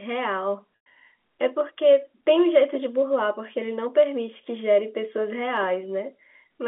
real. É porque tem um jeito de burlar, porque ele não permite que gere pessoas reais, né?